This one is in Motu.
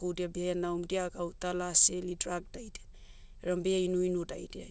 kohudia behenaom dia gauta laseli drug daidai. Eram bia inuinu daidiai.